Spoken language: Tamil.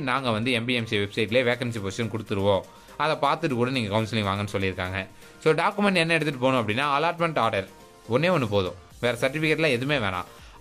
நாங்கள் வந்து எம்பிஎம்சி வெப்சைட்லேயே வேகன்சி பொசிஷன் கொடுத்துருவோம் அதை பார்த்துட்டு கூட நீங்கள் கவுன்சிலிங் வாங்கன்னு சொல்லியிருக்காங்க ஸோ டாக்குமெண்ட் என்ன எடுத்துகிட்டு போகணும் அப்படின்னா அலாட்மெண்ட் ஆர்டர் ஒன்றே ஒன்று போதும் வேறு சர்டிஃபிகேட்லாம் எதுவுமே வேணாம்